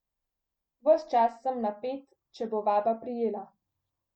Ves čas sem napet, če bo vaba prijela.